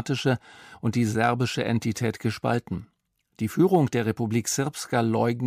und die serbische Entität gespalten. Die Führung der Republik Srpska leugnet